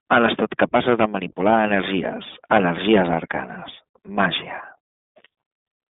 han estat capaces de manipular energies, energies arcanes, màgia.